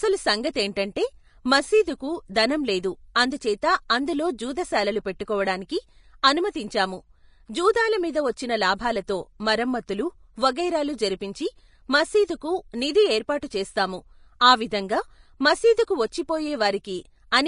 అసలు సంగతేoటంటే మసీదుకు, ధనం లేదు అందుచేత అందులో జూదశాలలు పెట్టుకోవడానికి అనుమతించాము, జూదాలమీద వచ్చిన లాభాలతో మరమ్మతులు, వగైరాలు జరిపించి మసీదుకు, నిధి ఏర్పాటుచేస్తాము ఆ విధంగా, మసీదుకు వచ్చిపోయే వారికి